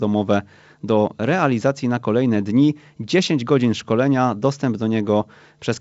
domowe do realizacji na kolejne dni. 10 godzin szkolenia, dostęp do niego przez